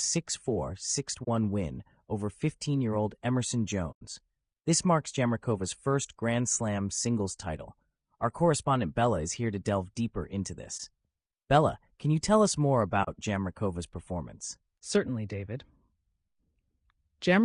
6 4, 6 1 win over 15 year old Emerson Jones. This marks Jamrichova's first Grand Slam singles title. Our correspondent Bella is here to delve deeper into this. Bella, can you tell us more about Jamrichova's performance? Certainly, David.